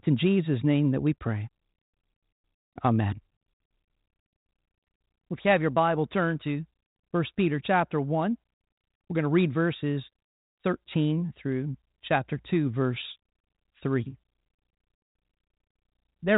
It's in Jesus' name that we pray. Amen. If you have your Bible, turn to 1 Peter chapter 1. We're going to read verses 13 through chapter 2, verse 3.